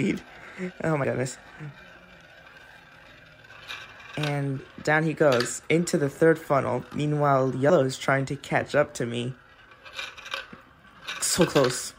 lead. Oh my goodness. And down he goes, into the third funnel. Meanwhile, yellow is trying to catch up to me. So close.